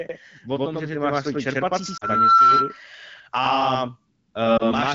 o tom, že ty máš svoji čerpací stanici a Uh, máš